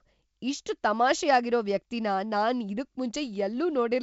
ಇಷ್ಟ್ ತಮಾಷೆಯಾಗಿರೋ ವ್ಯಕ್ತಿನ ನಾನ್ ಇದುಕ್ಮುಂಚೆ ಎಲ್ಲೂ ನೋಡಿರ್ಲಿಲ್ಲ!